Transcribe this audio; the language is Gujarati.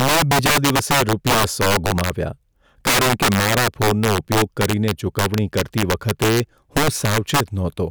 મેં બીજા દિવસે રૂપિયા સો ગુમાવ્યા, કારણ કે મારા ફોનનો ઉપયોગ કરીને ચૂકવણી કરતી વખતે હું સાવચેત નહોતો.